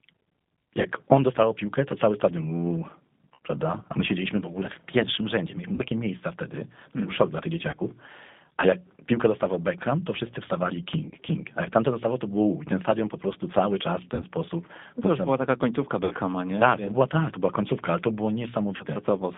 jak on dostał piłkę, to cały stadion uu, prawda? A my siedzieliśmy w ogóle w pierwszym rzędzie. Mieliśmy takie miejsca wtedy, to był mhm. szok dla tych dzieciaków. A jak piłkę dostawał Beckham, to wszyscy wstawali King, King. A jak tamten dostawał, to był i ten stadion po prostu cały czas w ten sposób. No to już była taka końcówka Beckhama, nie? Tak, Więc... to była tak, to była końcówka, ale to było niesamowite. Zapracował